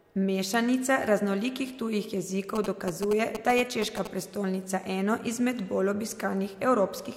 Mešanica raznolikih tujih jezikov dokazuje, da je češka prestolnica eno izmed bolj obiskanih evropskih